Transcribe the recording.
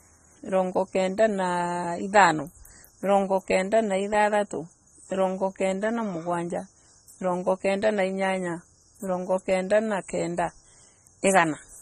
mirongo kenda na ithano mirongo kenda na ithathatu mirongo kenda na mugwanja mirongo kenda na inyanya. mirongo kenda na kenda. igana.